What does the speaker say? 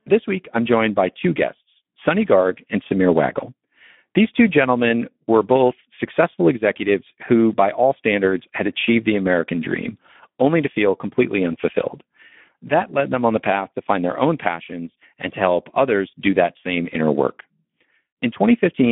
This week, I'm joined by two guests, Sunny Garg and Samir Wagle. These two gentlemen were both successful executives who, by all standards, had achieved the American dream, only to feel completely unfulfilled. That led them on the path to find their own passions and to help others do that same inner work. In 2015,